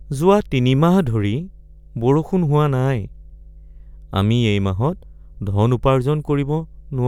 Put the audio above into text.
যোৱা ৩ মাহ ধৰি বৰষুণ হোৱা নাই। আমি এই মাহত ধন উপাৰ্জন কৰিব